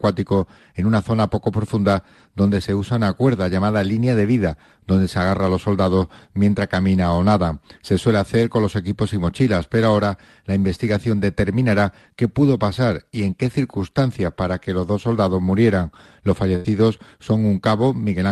acuático, en una zona poco profunda, donde se usa una cuerda llamada línea de vida, donde se agarra a los soldados mientras camina o nada. Se suele hacer con los equipos y mochilas, pero ahora la investigación determinará qué pudo pasar y en qué circunstancias para que los dos soldados murieran. Los fallecidos son un cabo, Miguel